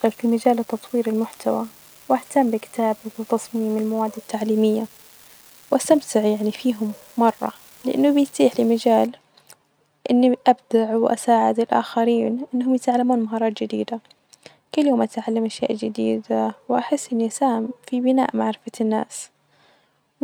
لي كانت مساعده في مكتبة .كنت أساعد في تنظيم الكتب ،ومساعدة الزوار في العثور علي المواد ،وأستمتعت بهذه الوظيفة ،لأنها كانت هادئة وتمنحني فرصة للقراءة ،كانت تجربة بصراحة مريحة ،وحبيت البيئة المحيطة